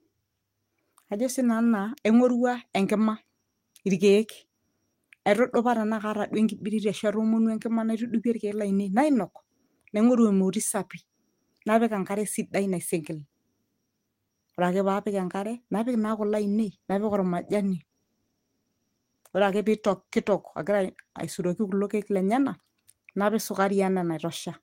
ajo sinanu naa aing'orua enkima irkeek aitudupa tenaa kaata duo enkibiriti ashu atomonuo enkima naitudupie irkeek lainei nainok naing'oru emoti sapi napik enkare sidai naisinkil ore ake paapik enkare napik naa kule ainei napik ormajani ore ake pitokitok agira aisuroki kulo keek lenyenak napik sukari enaa enaitosha